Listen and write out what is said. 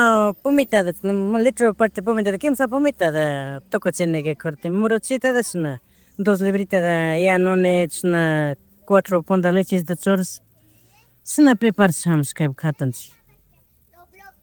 pomitata litro parte pumitata kinsha pomitata tukuchinika kutin morochito na dos libritasda yanuni, chishan cuatro funda lechelletota churash chushna preparash shamush kaypi katunchik.